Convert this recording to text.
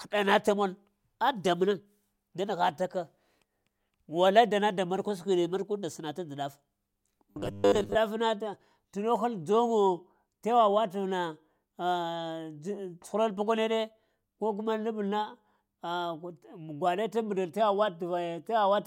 həɗanata mol a daa məna da nəghataka. Walai danada markwa səkwiɗi, markwanda sənata də ɗaf wurka todaɗ tə ɗafna tə ɗohəl dzongo tewa watəv na tsuhural pakwaneɗe, ko kuma labalna gwaɗe tə mbəɗal təwa watəve təwa